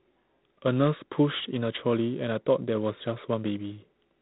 A nurse pushed in the trolley and I thought there was just one baby